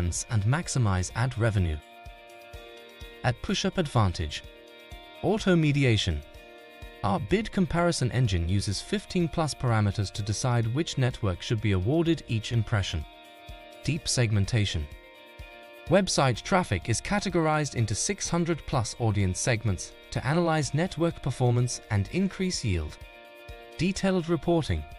and maximize ad revenue. AdPushup Advantage, Auto-mediation. Our bid comparison engine uses 15 plus parameters to decide which network should be awarded each impression. Deep segmentation. Website traffic is categorized into 600 plus audience segments to analyze network performance and increase yield. Detailed reporting.